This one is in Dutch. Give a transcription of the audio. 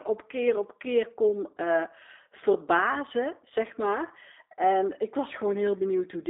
op keer op keer kon eh, verbazen, zeg maar. En ik was gewoon heel benieuwd hoe